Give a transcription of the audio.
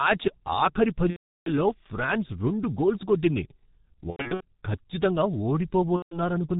Match ఆఖరి పది నిముషాల్లో ఫ్రాన్స్ రెండు గోల్స్ కొట్టింది! వాళ్ళు ఖచ్చితంగా ఓడిపోబోతున్నారనుకున్నా.